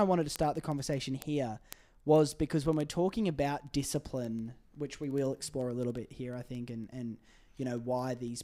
I wanted to start the conversation here was because when we're talking about discipline, which we will explore a little bit here, I think, and, and, you know, why these